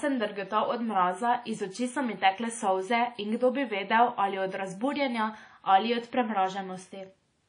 sem drgetal od mraza, iz oči so mi tekle solze, in kdo bi vedel, ali od razburjenja ali od premraženosti.